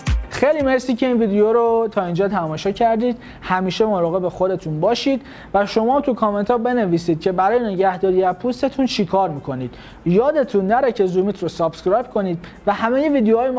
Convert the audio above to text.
خیلی مرسی که این ویدیو رو تا اینجا تماشا کردید همیشه مراقب خودتون باشید و شما تو کامنت ها بنویسید که برای نگهداری از پوستتون چیکار میکنید یادتون نره که زومیت رو سابسکرایب کنید و همه ویدیوهای ما